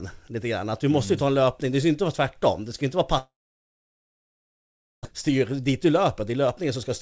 lite grann. Att du måste ju mm. ta en löpning, det ska inte vara tvärtom. Det ska inte vara styr dit du löper, det är löpningen som ska